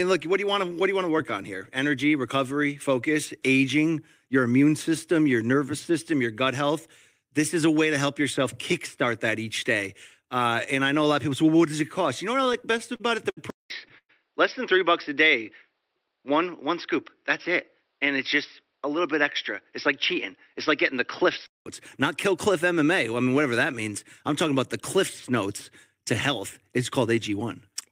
look, what do you want to what do you want to work on here? Energy, recovery, focus, aging, your immune system, your nervous system, your gut health. This is a way to help yourself kickstart that each day. Uh, and I know a lot of people say, well, what does it cost? You know what I like best about it? The price. Less than three bucks a day, one one scoop. That's it. And it's just a little bit extra. It's like cheating. It's like getting the Cliffs notes, not Kill Cliff MMA. I mean, whatever that means. I'm talking about the Cliffs notes to health. It's called AG1.